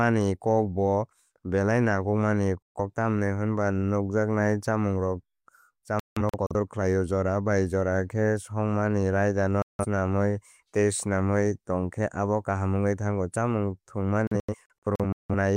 kokbo belai nangkukmani kok tamni hwnba nukjaknai chamungrok chámungno kotor khlaio. Jora bai jora khe shongmani raida no swnamwi tei swnamwi tongkhe abo kaham wngwi thango. Chamung thwngmani phwrwngmung naiwi